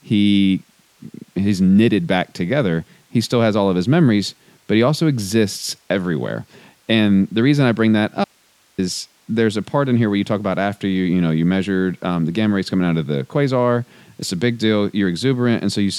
he he's knitted back together. He still has all of his memories, but he also exists everywhere. And the reason I bring that up is there's a part in here where you talk about after you you know you measured um, the gamma rays coming out of the quasar it's a big deal. You're exuberant. And so you